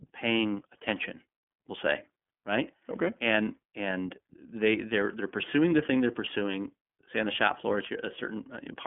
paying attention we'll say right okay and and they they're they're pursuing the thing they're pursuing say on the shop floor it's your, a certain uh, part